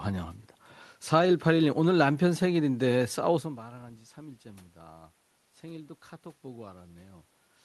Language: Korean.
환영합니다. 4181님, 오늘 남편 생일인데 싸워서 말 안 한 지 3일째입니다. 생일도 카톡 보고 알았네요.